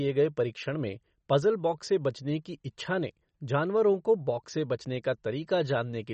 किए गए परीक्षण में पज़ल बॉक्स से बचने की इच्छा ने जानवरों को बॉक्स से बचने का तरीका जानने के